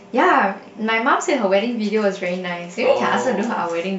ya my mom said her wedding video was very nice maybe can ask her do our wedding